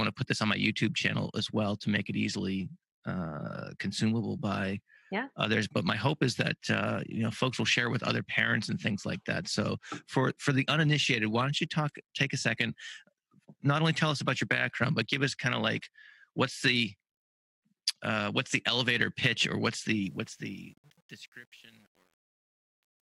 want to put this on my YouTube channel as well to make it easily uh, consumable by yeah. others. But my hope is that uh, you know folks will share with other parents and things like that. So for for the uninitiated, why don't you talk? Take a second. Not only tell us about your background, but give us kind of like what's the uh, what's the elevator pitch or what's the what's the description or definition